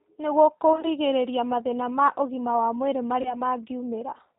Nĩguo kũrigĩrĩria mathĩna ma ũgima wa mwĩrĩ marĩa mangĩumĩra